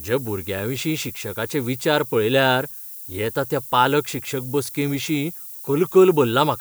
म्हज्या भुरग्याविशीं शिक्षकाचे विचार पळयल्यार येता त्या पालक शिक्षक बसके विशीं कलकल भरला म्हाका.